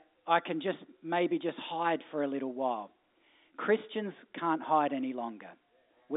I can just maybe just hide for a little while. Christians can't hide any longer. We